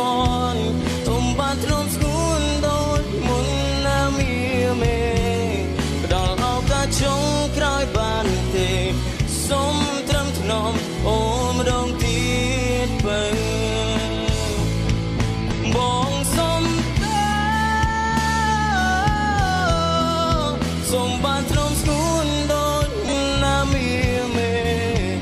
ាន់ូមបានធ្នំស្គួនដូចមុនណាមីមេផ្ដល់ឱកាសចុងក្រោយបានទេសូម